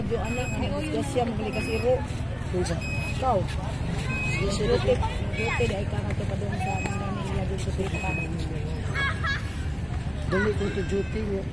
ano kasi siya magli kasi ro kuya kau dito dito dito ay kana to padon sa mga niya dito sa pagkain dito dito